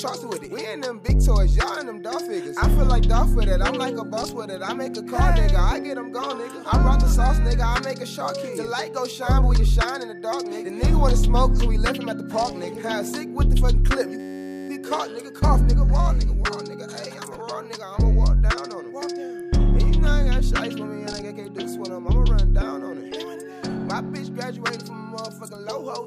charts with it. We in them big toys, y'all in them doll figures. I feel like dog with it. I'm like a boss with it. I make a call, nigga. I get them gone, nigga. I rock the sauce, nigga. I make a shark hit. The light go shine, but we shine in the dark, nigga. The nigga wanna smoke, so we left him at the park, nigga. How sick with the fucking clip. You get caught, nigga. Cough, nigga. Wall, nigga. Wall, nigga. Hey, I'm a raw nigga. I'ma walk down My bitch graduated from a motherfucking low hoe